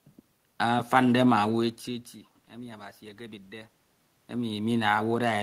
afande ma owu eti eti, emi Abasi eke bidde, emi minaña owu ada e